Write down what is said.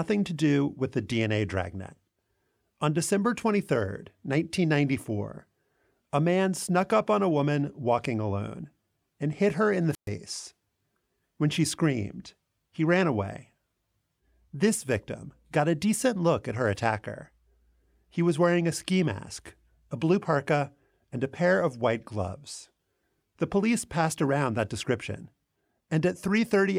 nothing to do with the DNA dragnet. On December 23, 1994, a man snuck up on a woman walking alone and hit her in the face. When she screamed, he ran away. This victim got a decent look at her attacker. He was wearing a ski mask, a blue parka, and a pair of white gloves. The police passed around that description and at 3:30